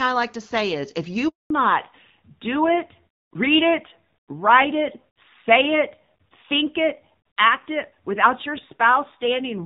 I like to say is if you not do it, read it, write it, say it, think it, act it without your spouse standing